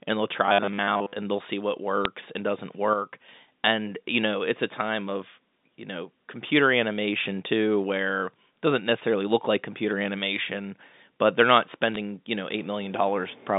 and they'll try them out and they'll see what works and doesn't work. And, you know, it's a time of, you know, computer animation too, where it doesn't necessarily look like computer animation, but they're not spending, you know, $8 million